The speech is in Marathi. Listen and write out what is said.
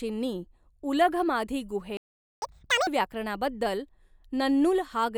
ऋषींनी उलघमाधी गुहेत तामिळ व्याकरणाबद्दल नन्नुल हा